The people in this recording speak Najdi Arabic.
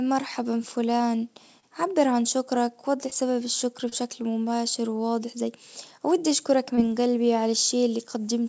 مرحبا فلان عبر عن شكرك وضح سبب الشكر بشكل مباشر وواضح وبدي اشكرك من قلبي على الشيء اللي قدمته